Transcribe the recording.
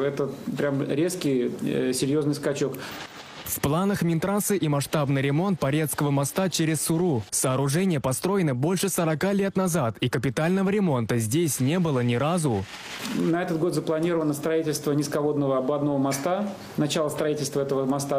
прям резкий, серьезный скачок. В планах Минтрассы и масштабный ремонт Порецкого моста через Суру. Сооружение построено больше 40 лет назад, и капитального ремонта здесь не было ни разу. На этот год запланировано строительство низководного обводного моста, начало строительства этого моста,